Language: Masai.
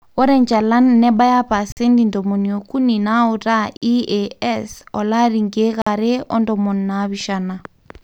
ore enchalan nebaya paseenti tomon okuni nautaa EAS olari nkiek are o tomon naapishana